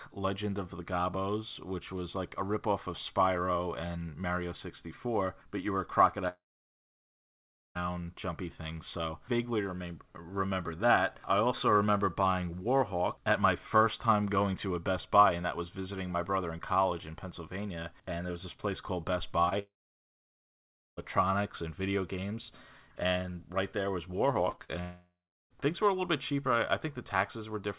Legend of the Gobbos, which was like a ripoff of Spyro and Mario 64, but you were a crocodile brown jumpy things, so vaguely remember that. I also remember buying Warhawk at my first time going to a Best Buy, and that was visiting my brother in college in Pennsylvania. And there was this place called Best Buy, electronics and video games and right there was Warhawk, and things were a little bit cheaper. I, I, think the taxes were